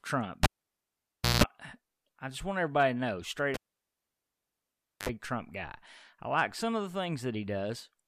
Trump not, I just want everybody to know straight big Trump guy. I like some of the things that he does.